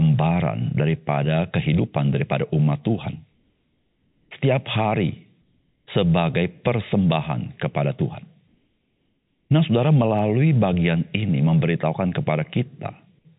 gambaran daripada kehidupan daripada umat Tuhan. Setiap hari sebagai persembahan kepada Tuhan. Nah saudara melalui bagian ini memberitahukan kepada kita